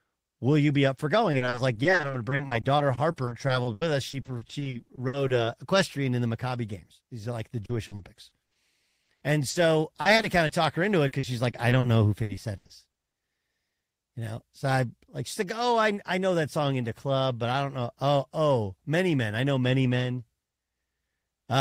Will you be up for going? And I was like, Yeah, and I'm going to bring my daughter Harper, traveled with us. She, she rode uh, equestrian in the Maccabi Games. These are like the Jewish Olympics. And so I had to kind of talk her into it because she's like, I don't know who 50 Cent is. You know, so I like she's like, oh, I I know that song In da Club, but I don't know. Oh, oh, many men. I know many men.